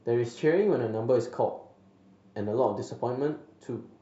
there is cheering when a number is called and a lot of disappointment too